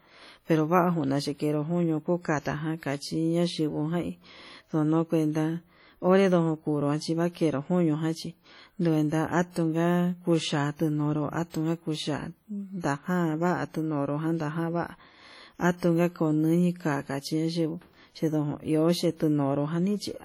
pero vanguna chikenru kuño kukata jan nachinro jen dono kuenta, orevankudu vakenro kuño janchi kuenka atunka kuya tuñonro atu yakuya'a ndajun va'a tunonro jan ndava, najan nava tenoro jan ndajan va'a atujan kunuñi ka'a ndaka chin yuu yendu iho xhuteñonro janiche